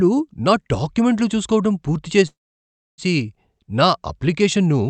నా డాక్యుమెంట్లు చూస్కోవటం పూర్తి చేసి, నా అప్లికేషన్ను